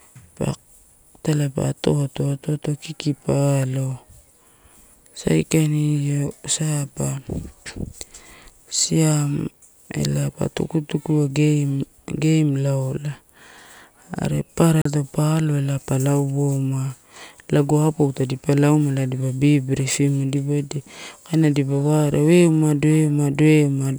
dipaia itaiai pa ato ato, ato ato kiki pa alo saikaini io aba, siam ela pa tukutukua game, game alola, are papara taupa aloa ela pa lauouma, lago apou dipa auma ela dipa bi, briefim uwoedia elipa, kaina dipa wareo, eumado, eumado, eumado,